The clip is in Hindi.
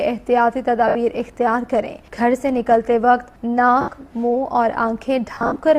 एहतियाती तदाबीर इख्तियार करें घर ऐसी निकलते वक्त नाक मुँह और आँखें ढांप कर